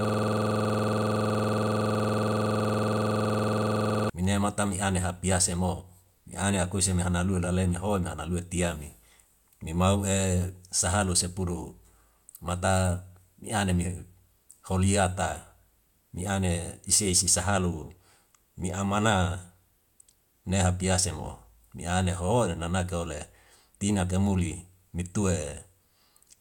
mine mau tam'i ane hapiase mo mi ane akuise me hanalui la lena ho nanalui tiame. Nimau sahalu sepuru mata ni ane neu holiata ni ane ise isi sahalu mi amana ne hapiase mo ni ane ho nanake ole tina kamuli ni tu